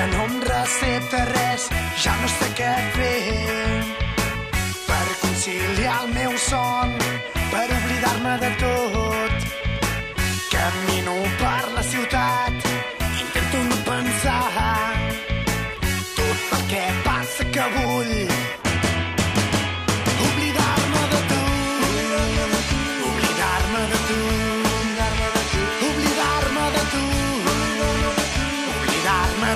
no em recepta res ja no sé què fer per conciliar el meu son per oblidar-me de tot Camino per la ciutat